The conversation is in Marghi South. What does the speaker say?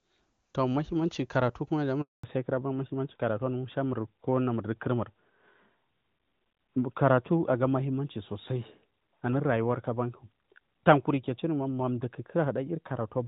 To’oh-muhimanchiri karatu kuma jan ai muhimanchi kaatu anu musharmur ko namur du kurmur karatu aga muhimanchi sosai anu rayuwa kabanku tan kuryi kul achiryi karatu